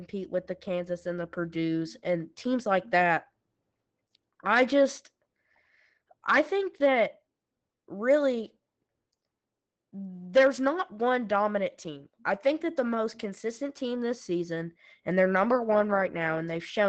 compete with the Kansas and the Purdue's and teams like that. I just I think that really there's not one dominant team. I think that the most consistent team this season, and they're number one right now, and they've shown